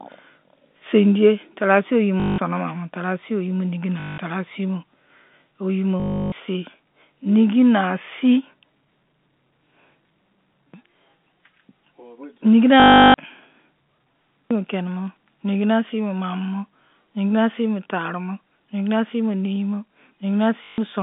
sunrou tara si oyi mon sunrou mon tara si oyi mon nigina tara si mon ogi mon ise nigina si nigina mon mamomon nigina si mon tarumon nigina si mon neinmo nigina si mon